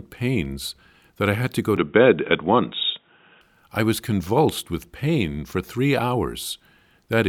pains that I had to go to bed at once. I was convulsed with pain for three hours, that